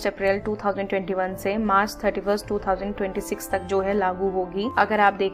अप्रैल 2021 से मार्च 31 2026 तक जो है लागू होगी अगर आप देखें